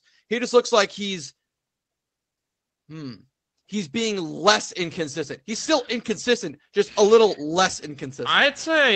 He just looks like he's hmm he's being less inconsistent. He's still inconsistent, just a little less inconsistent. I'd say